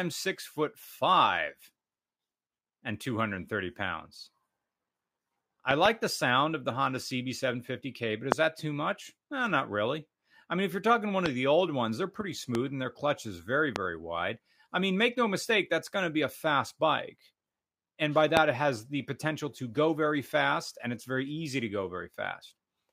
six foot five and 230 pounds? I like the sound of the Honda CB750K, but is that too much? No, not really. I mean, if you're talking one of the old ones, they're pretty smooth and their clutch is very, very wide. I mean, make no mistake, that's going to be a fast bike. And by that, it has the potential to go very fast and it's very easy to go very fast